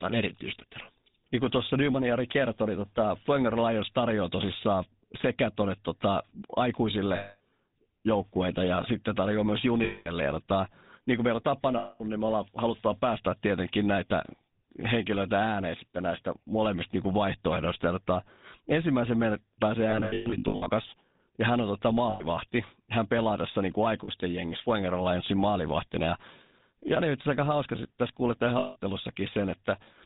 erityistä, Tero? Niin kuin tuossa Nyman Jari kertoi, niin tota, Fuenger Lions tarjoaa tosissaan sekä tuonne tota, aikuisille joukkueita ja sitten tarjoaa myös junioreille. Ja tota, niin kuin meillä on tapana niin me ollaan haluttua päästä tietenkin näitä henkilöitä ääneen sitten näistä molemmista niin kuin vaihtoehdoista. Ja tota, ensimmäisen meille pääsee ääneen Jani Tulokas – ja hän on tota maalivahti. Hän pelaa tässä niin kuin aikuisten jengissä Fuenger Alliancein maalivahtina ja ja niin, itse aika hauska sitten tässä kuulee tämän haastelussakin sen, että